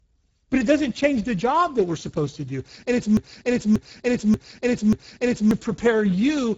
But it doesn't change the job that we're supposed to do. And it's to prepare you